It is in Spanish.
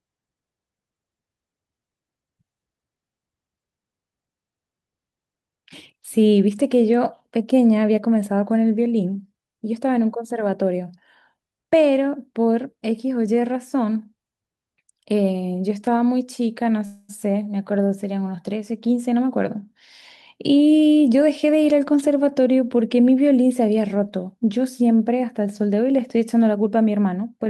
Sí, viste que yo pequeña había comenzado con el violín, yo estaba en un conservatorio, pero por X o Y razón, eh, yo estaba muy chica, no sé, me acuerdo, serían unos 13 15 no me acuerdo. Y yo dejé de ir al conservatorio porque mi violín se había roto. Yo siempre, hasta el sol de hoy, le estoy echando la culpa a mi hermano, pero